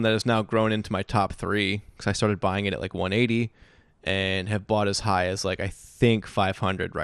that has now grown into my top three because I started buying it at like 180 and have bought as high as like I think 500 right